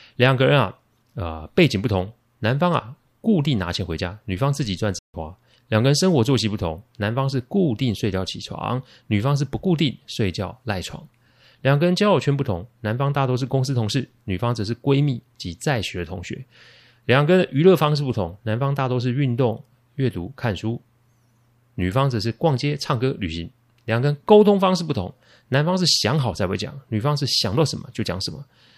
两个人啊，呃背景不同，男方啊固定拿钱回家，女方自己赚自花，两个人生活作息不同，男方是固定睡觉起床，女方是不固定睡觉赖床，两个人交友圈不同，男方大多是公司同事，女方则是闺蜜及在学的同学，两个人娱乐方式不同，男方大多是运动、阅读、看书，女方则是逛街、唱歌、旅行。两个人沟通方式不同，男方是想好才会讲，女方是想到什么就讲什么。